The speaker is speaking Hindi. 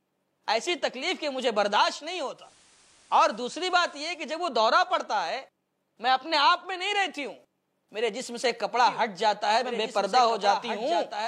ऐसी तकलीफ़ के मुझे बर्दाश्त नहीं होता और दूसरी बात यह कि जब वो दौरा पड़ता है मैं अपने आप में नहीं रहती हूँ मेरे जिस्म से कपड़ा हट जाता है मैं बेपर्दा हो जाती हूँ